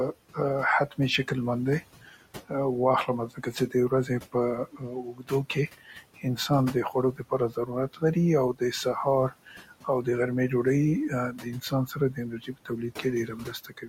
ا، حتمي شکل باندې واخلمه ځکه څې د ورځې په، ا، اوږدو کې انسان د خوړو دپاره ضرورت لري او د سهار او د غرمې ډوډۍ د انسان سره د انرژي په تولید کې ډيره مرسته